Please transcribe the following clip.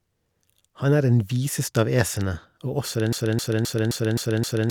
Han er den viseste av æsene og også den